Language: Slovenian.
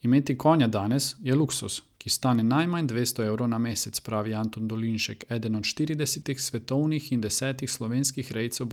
Imeti konja danes, je luksuz, ki stane najmanj dvesto evrov na mesec, pravi Anton Dolinšek, eden od štiridesetih svetovnih in desetih slovenskih rejcev